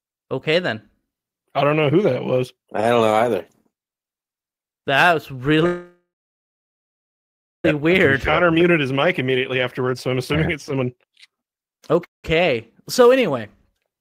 Okay then. I don't know who that was. I don't know either. That was really yeah, weird. Connor muted his mic immediately afterwards, so I'm assuming yeah. it's someone. Okay. So anyway,